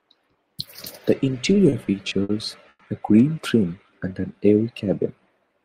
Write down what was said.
The interior features a green trim and an airy cabin.